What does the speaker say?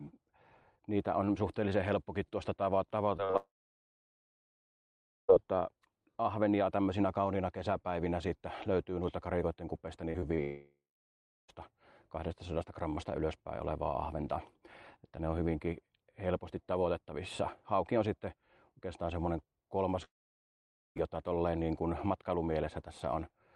niitä on suhteellisen helppokin tuosta tavoitella tuota, ahvenia tämmöisinä kauniina kesäpäivinä sitten löytyy noilta karikoiden kupeista niin hyvin 200 grammasta ylöspäin olevaa ahventa. Että ne on hyvinkin helposti tavoitettavissa. Hauki on sitten oikeastaan semmoinen kolmas jota tolleen niin kuin matkailumielessä tässä on